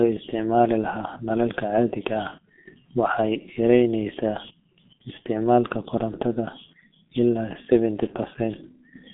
isticmaali lahaa nalalka caadiga ah waxay yareynayaan isticmaalka korontada ilaa seventy percent,